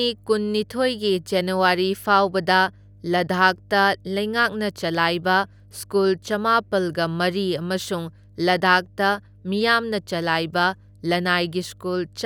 ꯀꯨꯟꯅꯤꯊꯣꯢꯒꯤ ꯖꯅꯋꯥꯔꯤ ꯐꯥꯎꯕꯗ ꯂꯗꯥꯈꯇ ꯂꯩꯉꯥꯛꯅ ꯆꯂꯥꯏꯕ ꯁ꯭ꯀꯨꯜ ꯆꯥꯝꯃꯥꯄꯜꯒ ꯃꯔꯤ ꯑꯃꯁꯨꯡ ꯂꯗꯥꯈꯇ ꯃꯤꯌꯥꯝꯅ ꯆꯂꯥꯏꯕ ꯂꯅꯥꯏꯒꯤ ꯁ꯭ꯀꯨꯜ